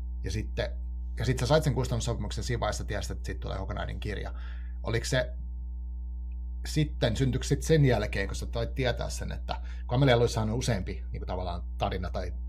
Ja sitten ja sit sä sait sen kustannussopimuksen siinä vaiheessa, tiesit, että siitä tulee kokonainen kirja. Oliko se sitten, syntyykö sit sen jälkeen, kun sä tait tietää sen, että kun Amelia Luissa on useampi niin tavallaan tarina tai